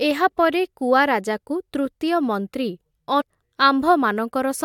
ଏହାପରେ କୁଆରାଜାକୁ ତୃତୀୟ ମନ୍ତ୍ରୀ ଆମ୍ଭମାନଙ୍କର